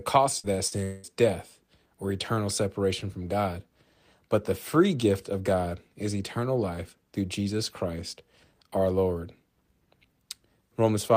cost of that sin death or eternal separation from God, but the free gift of God is eternal life through Jesus Christ, our Lord." Romans